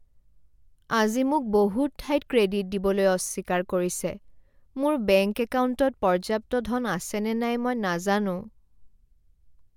আজি মোক বহুত ঠাইত ক্ৰেডিট দিবলৈ অস্বীকাৰ কৰিছে। মোৰ বেংক একাউণ্টত পৰ্যাপ্ত ধন আছেনে নাই মই নাজানো।